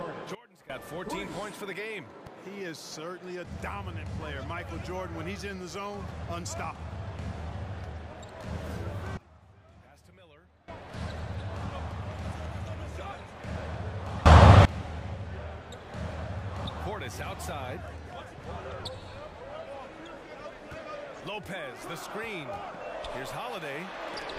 Jordan. Jordan's got 14 points for the game. He is certainly a dominant player. Michael Jordan, when he's in the zone, unstoppable. Pass to Miller. Portis outside. Lopez, the screen. Here's Holiday, and